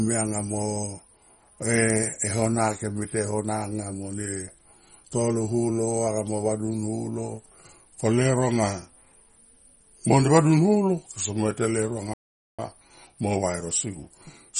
anga mo e ehona kem me te hona anga mone tolo holo anga mo vadun holo ko leuro nga mo ne vadun holo soma et eleuro mo va e rosi go